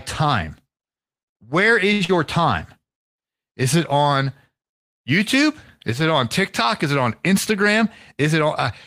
time. Where is your time? Is it on YouTube? Is it on TikTok? Is it on Instagram? Is it on? Uh,